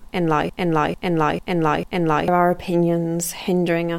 in life. of our opinions hindering